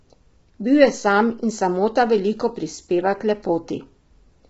Bil je sam in samota veliko prispeva k lepoti.